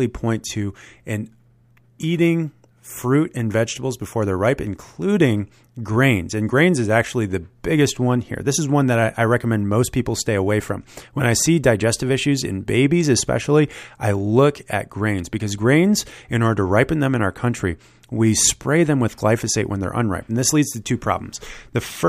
point to an eating fruit and vegetables before they're ripe, including grains. And grains is actually the biggest one here. This is one that I, I, recommend most people stay away from. When I see digestive issues in babies, especially, I look at grains because grains, in order to ripen them in our country, we spray them with glyphosate when they're unripe. And this leads to two problems. The